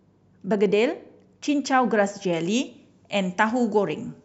begedil Chin Chow Grass Jelly and Tauhu Goreng